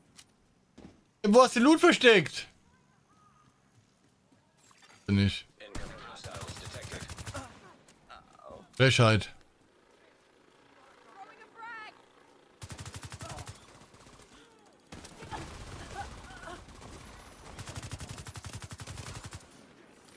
Wo hast du den Loot versteckt? Bin ich. Frechheit.